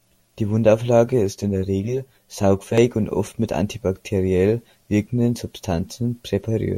Die Wundauflage ist in der Regel saugfähig und oft mit antibakteriell wirkenden Substanzen präpariert.